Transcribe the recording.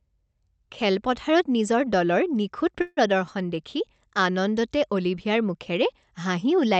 খেলপথাৰত নিজৰ দলৰ নিখুঁত প্ৰদৰ্শন দেখি আনন্দতে অলিভিয়াৰ মুখেৰে হাঁহি ওলাই